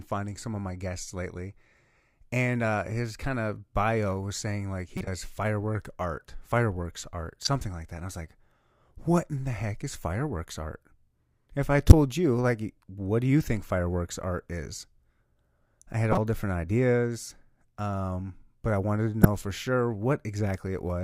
finding some of my guests lately. And uh, his kind of bio was saying, like, he does firework art, fireworks art, something like that. And I was like, what in the heck is fireworks art? If I told you, like, what do you think fireworks art is? I had all different ideas. Um, but I wanted to know for sure what exactly it was.